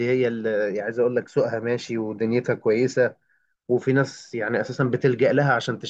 هي اللي يعني عايز اقول لك سوقها ماشي ودنيتها كويسه وفي ناس يعني اساسا بتلجأ لها عشان